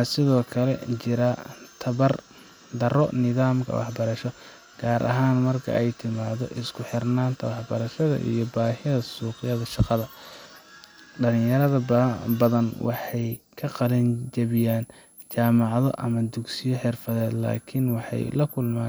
sidoo kale jira tabar darro nidaamka waxbarasho, gaar ahaan marka ay timaado isku xirnaanta waxbarashada iyo baahida suuqa shaqada. Dhalinyaro badan waxay ka qalin jabiyaan jaamacado ama dugsiyo xirfadeed, laakiin waxay la kulmaan